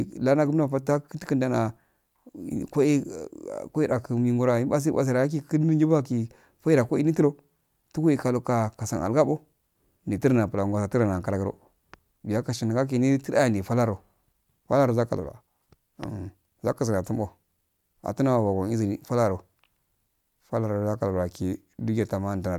lala gum par tak kun kun dan ah kuwa kuwe aku ngoro aki ubasel base aki kurni bo aki koya daki iri turo tug asa aka kasan aluga ko yitrini ata blanguwa atura nasa kafagu do umye kashi ya kini asi tur ani far aro bara zar katuwa umyazik gara tum oh katuna gara izini pal aro pal gara yachi ndi jihe ama tara